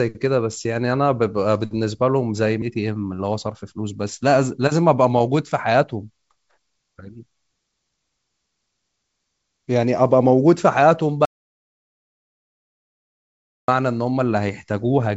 كده بس يعني انا ببقى بالنسبه لهم زي تي ام اللي هو صرف فلوس بس لا لازم ابقى موجود في حياتهم يعني ابقى موجود في حياتهم بقى بمعنى ان هم اللي هيحتاجوه